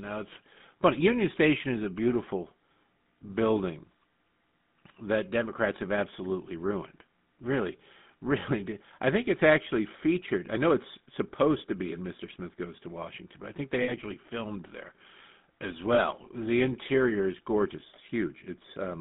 Now, it's funny. Union Station is a beautiful building that Democrats have absolutely ruined. Really, really. I think it's actually featured. I know it's supposed to be in Mr. Smith Goes to Washington, but I think they actually filmed there as well. The interior is gorgeous. It's huge. It's um,